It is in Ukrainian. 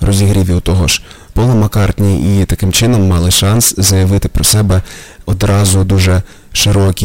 розігріві у того ж Пола Маккартні і таким чином мали шанс заявити про себе одразу дуже широкій